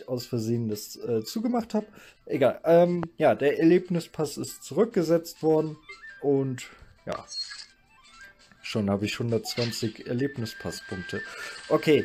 aus Versehen das äh, zugemacht habe. Egal. Ähm, ja, der Erlebnispass ist zurückgesetzt worden und ja, schon habe ich 120 Erlebnispasspunkte. Okay,